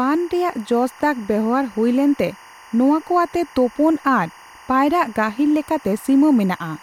ᱯᱟᱱ ᱨᱮᱭᱟᱜ ᱡᱚᱥ ᱫᱟᱜᱽ ᱵᱮᱣᱦᱟᱨ ᱦᱩᱭ ᱞᱮᱱᱛᱮ ᱱᱚᱣᱟ ᱠᱚ ᱟᱛᱮ ᱛᱳᱯᱳᱱ ᱟᱨ ᱯᱟᱭᱨᱟᱜ ᱜᱟᱹᱦᱤᱨ ᱞᱮᱠᱟᱛᱮ ᱥᱤᱢᱟᱹ ᱢᱮᱱᱟᱜᱼᱟ ᱾